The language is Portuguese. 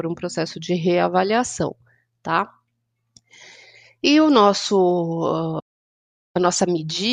um processo de reavaliação, tá? E o nosso, a nossa medida,